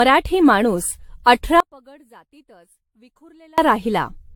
मराठी माणूस अठरापगड राहिला.